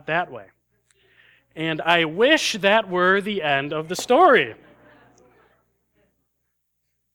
that way. And I wish that were the end of the story.